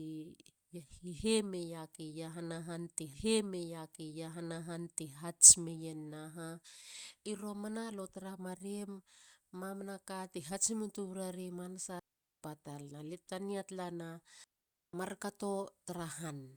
ti hihe meia ke iahana han i hats meien a ha. I romana lo tara marem. mamanaka ti hatsimu tuburare manasa kapa talana. e tania talana markato tra han.